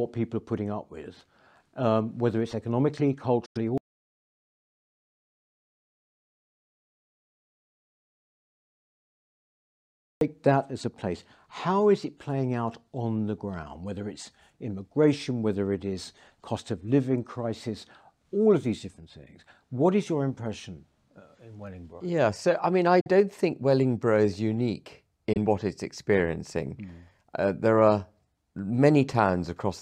what people are putting up with, um, whether it's economically, culturally, all take that as a place, how is it playing out on the ground, whether it's immigration, whether it is cost of living crisis, all of these different things. What is your impression uh, in Wellingborough? Yeah, so I mean, I don't think Wellingborough is unique in what it's experiencing. Mm. Uh, there are many towns across